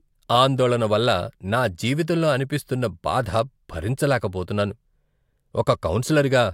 ఆందోళన వల్ల నా జీవితంలో అనిపిస్తున్న బాధ భరించలేకపోతున్నాను, ఒక కౌన్సిలర్గా,